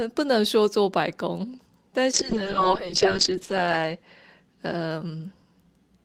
不能说做白宫。但是呢，我很像是在，嗯，